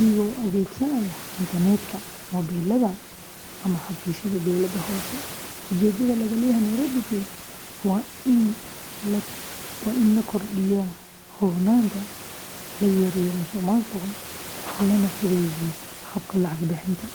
adigoo adeegsanaya internetka, mobilada, ama xafiisyada dowladda hoose. Ujeedada laga leeyahay Nairobi Pay waa in la kordhiyo hufnaanta, la yareeyo musuqmaasuqa, lana fududeeyo habka lacag bixinta.